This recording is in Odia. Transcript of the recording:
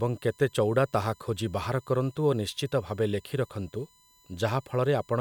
ଏବଂ କେତେ ଚଉଡ଼ା ତାହା ଖୋଜି ବାହାର କରନ୍ତୁ ଓ ନିଶ୍ଚିତ ଭାବେ ଲେଖି ରଖନ୍ତୁ, ଯାହା ଫଳରେ